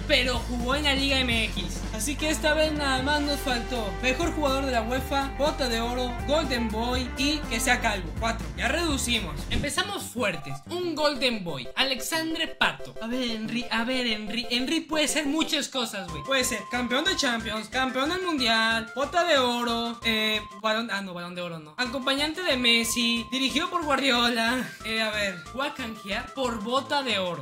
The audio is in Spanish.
pero jugó en la Liga MX. Así que esta vez nada más nos faltó mejor jugador de la UEFA, bota de oro, Golden Boy y que sea calvo. Cuatro Ya reducimos. Empezamos fuertes. Un Golden Boy. Alexandre Pato. A ver, Henry, a ver, Henry. Henry puede ser muchas cosas, güey. Puede ser campeón de Champions, campeón del Mundial, bota de oro, eh, balón, ah, no, balón de oro no. Acompañante de Messi, dirigido por Guardiola. Eh, a ver, voy a por bota de oro.